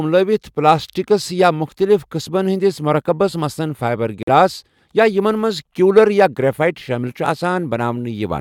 کُملٲوِتھ پٕلاسٹِکَس یا مُختٔلِف قٕسمَن ہِنٛدِس مُرکَبس مثلاً فایبَر گِلاس یا یمن منٛز کیولَر، یا گرٛیٚفایِٹ شٲمِل چُھ آسان، بناونہٕ یوان